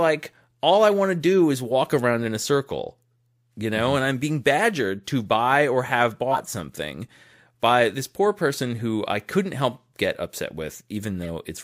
like all I want to do is walk around in a circle, you know, mm-hmm. and I'm being badgered to buy or have bought something by this poor person who I couldn't help get upset with, even though it's